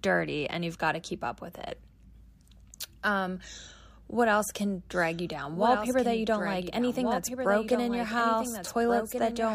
dirty and you've got to keep up with it. Um, what else can drag you down? Wallpaper that you don't like, anything that's broken in your house, toilets that don't